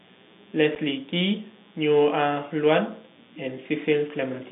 Leslie Kee Neo Ah Luan and Cecil Clementi